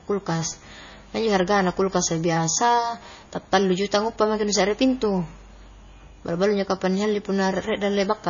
kulkas, iya injo haragana kulkas a biasa, ta tallu juta nguppa maki nu sekre, pintu, ballo-ballo injo kapang ni halli punna rie-rie dalle bakka.